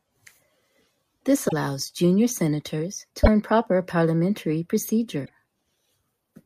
This allows junior senators to learn proper parliamentary procedure.